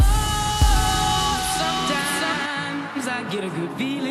get a good